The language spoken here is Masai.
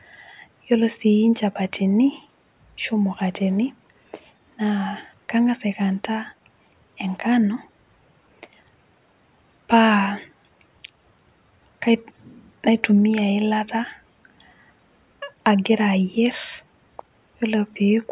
yiolo sii injapatini ashu imukateni naa kangas aikanta engano, naitimiya eyilata agira ayier ore eoku,